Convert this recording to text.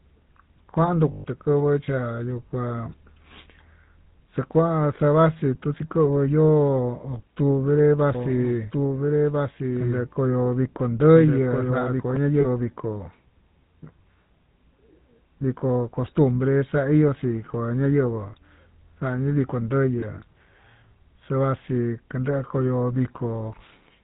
Kuando katuvuu chá ihó chá xakua xavaxii tuxii konguó yo'ó, octubre vaxii kande koo vikó ndoyu ndá konayo'ó vikó vikó costumbre xa ihó xikó ñayenguó xandió viko yundiá xonguaxi kande koyó vikó